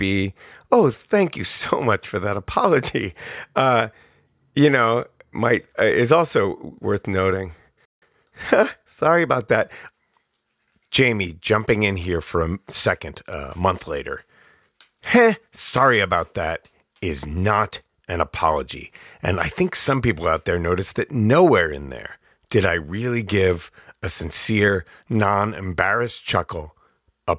be, "Oh, thank you so much for that apology," uh, you know, might uh, is also worth noting. Sorry about that, Jamie. Jumping in here for a second, uh, a month later. Heh, sorry about that is not an apology. And I think some people out there noticed that nowhere in there did I really give a sincere, non embarrassed chuckle